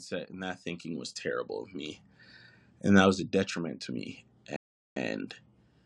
and that thinking was terrible of me and that was a detriment to me and